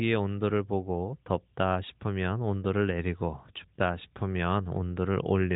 온도를 보고 덥다 싶으면 온도를 내리고 춥다 싶으면 온도를 올리는